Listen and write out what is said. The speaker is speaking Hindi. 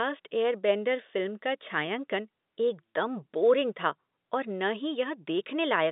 लास्ट एयरबेंडर" फिल्म का छायांकन एकदम बोरिंग था और न ही यह देखने लायक